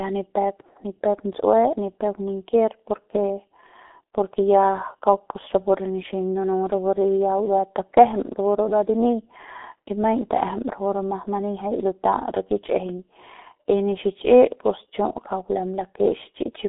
ya ni pep ni pep nts'ue ni peuk ninker por ke por ke ya kauk pus rapu re nixiñ nunu rapu re ya burua takejem rapu re burua limiñ y maiñ ta'ejem rapu re mas mani jai luta re kichjiñ y ni xich'i pus chu kauk lem lake xich'i